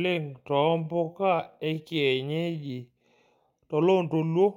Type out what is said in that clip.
oleng too mpuka ekienyeji toloondoluo